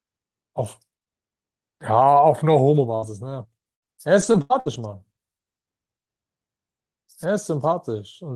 Auf, ja, auf einer Homo-Basis, ne? Er ist sympathisch, Mann. Er ist sympathisch. Und